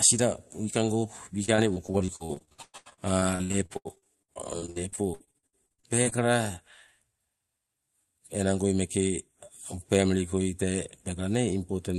asila wikang go wikainale wokualiko lepo lepo peekala enang goi meeke femili koi tee peekala impoten